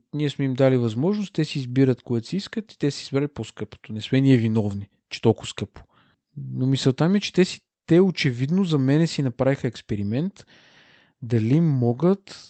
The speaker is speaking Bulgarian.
ние сме им дали възможност, те си избират което си искат и те си избират по-скъпото. Не сме ние виновни, че толкова скъпо. Но мисълта ми е, че те си те очевидно за мене си направиха експеримент дали могат